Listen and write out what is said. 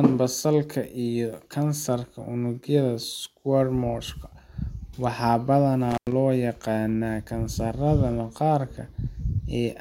Basal-ka iyo kansarka unugyada squamous-ka waxaa badanaa loo yaqaannaa kansarrada maqaarka ee